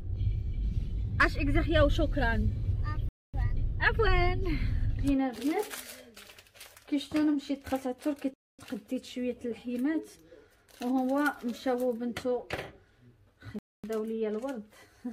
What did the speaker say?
Als ik zeg jou shukran. عفوا عفوا جينا البنات كيشتي انا مشيت قصعتو كيتقديت شويه الحيمات وهو مشاو بنتو خداو ليا الورد